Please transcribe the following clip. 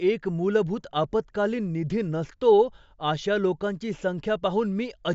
एक मूलभूत आपत्कालीन निधी नसतो, अशा लोकांची संख्या पाहून मी